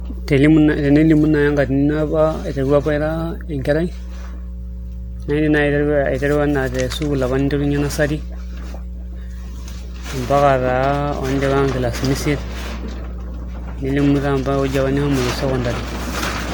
Tenilimu naai enkatini ino aiteru apa ira enkerai naidim naai aiteru enaa tesukul apa ninterunyie nursery ompaka naa nkilasini isiet nelimu taa ompaka ewueji apa nishomo secondary,